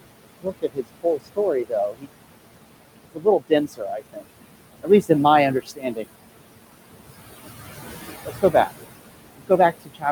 look at his full story, though, he, it's a little denser, I think, at least in my understanding. Let's go back. Let's go back to chapter